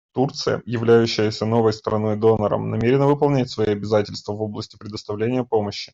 Турция, являющаяся новой страной-донором, намерена выполнять свои обязательства в области предоставления помощи.